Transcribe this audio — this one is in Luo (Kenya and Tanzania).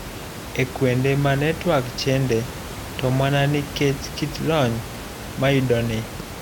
ekuonde ma network shende to mana nikech kit lony mayudoni.